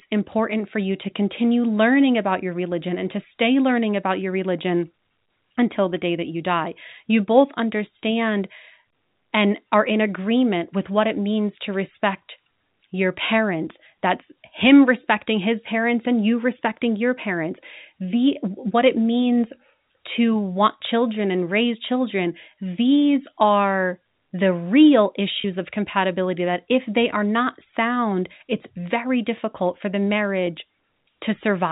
important for you to continue learning about your religion and to stay learning about your religion until the day that you die. You both understand and are in agreement with what it means to respect your parents that's him respecting his parents and you respecting your parents the what it means to want children and raise children these are the real issues of compatibility that if they are not sound it's very difficult for the marriage to survive